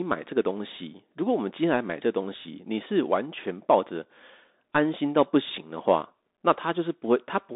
买这个东西，如果我们今天来买这东西，你是完全抱着安心到不行的话，那他就是不会，他不